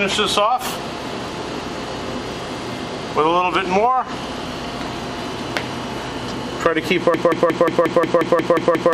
finish this off with a little bit more. Try to keep our